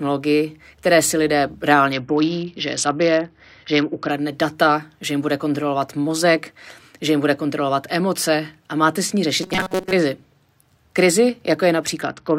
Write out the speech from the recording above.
technologii, které si lidé reálně bojí, že je zabije, že jim ukradne data, že jim bude kontrolovat mozek, že jim bude kontrolovat emoce a máte s ní řešit nějakou krizi. Krizi, jako je například